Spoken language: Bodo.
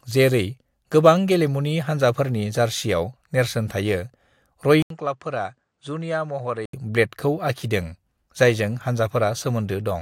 "जेरै गोबां गेलेमुनि हान्जाफोरनि जार्सियाव नेरसोन थायो, रइं क्लाबफोरा जुनिया महरै ब्लेडखौ आखिदों जायजों हान्जाफोरा सोमोन्दो दं।"